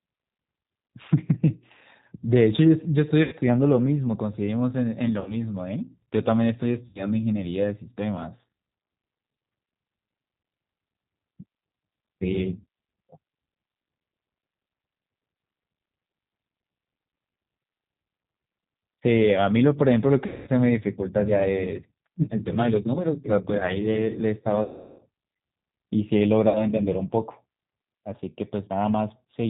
de hecho yo, yo estoy estudiando lo mismo, coincidimos en, en lo mismo, ¿eh? Yo también estoy estudiando ingeniería de sistemas. Sí, sí, a mí lo, por ejemplo, lo que se me dificulta ya es el tema de los números, pero pues ahí le, le he estado y sí he logrado entender un poco. Así que pues nada más seguir